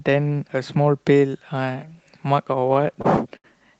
then a small pail uh mug or what